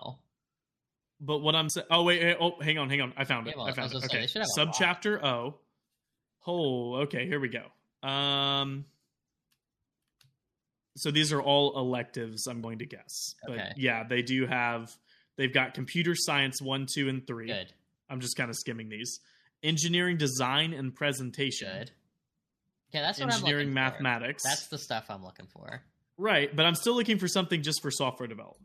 But what I'm saying, oh wait, oh hang on, hang on, I found it. Yeah, well, I found I it. Say, okay, subchapter O. Oh, okay, here we go. Um, so these are all electives. I'm going to guess, but okay. yeah, they do have. They've got computer science one, two, and three. Good. I'm just kind of skimming these. Engineering design and presentation. Good. Yeah, that's engineering mathematics. For. That's the stuff I'm looking for. Right, but I'm still looking for something just for software development.